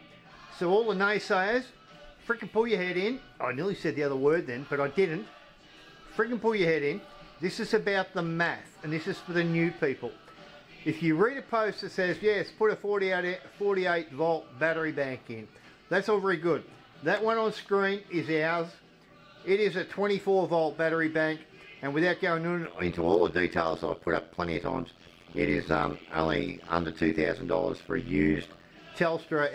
So all the naysayers, freaking pull your head in. I nearly said the other word then, but I didn't freaking pull your head in. This is about the math, and this is for the new people. If you read a post that says, yes, put a 48, 48 volt battery bank in, that's all very good. That one on screen is ours. It is a 24 volt battery bank, and without going into all the details I've put up plenty of times, it is um, only under $2,000 for a used Telstra,